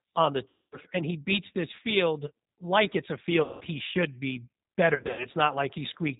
on the turf, and he beats this field like it's a field he should be better than. It's not like he squeaked